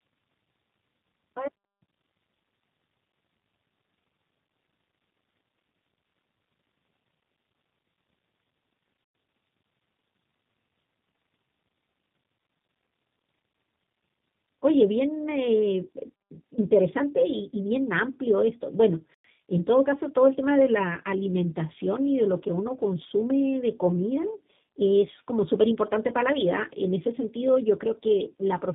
Oye, bien eh, interesante y, y bien amplio esto. Bueno, en todo caso, todo el tema de la alimentación y de lo que uno consume de comida es como súper importante para la vida. En ese sentido, yo creo que la